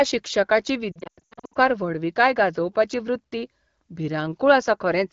शिक्षकाची विद्यार्थ्यांमुखार व्हडविकाय गाजोवपाची वृत्ती भिरांकूळ आसा खरेंच.